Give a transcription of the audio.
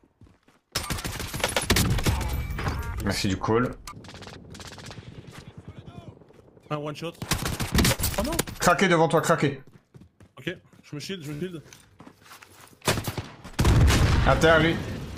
Merci du call. Un one shot. Oh non Craquer devant toi, craquer. Ok, je me shield, je me shield. Inter, lui.